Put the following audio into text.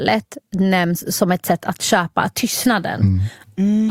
fallet nämns som ett sätt att köpa tystnaden. Mm. Mm.